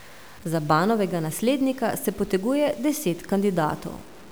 Za Banovega naslednika se poteguje deset kandidatov.